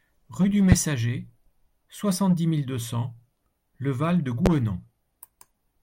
Rue du Messager, soixante-dix mille deux cents Le Val-de-Gouhenans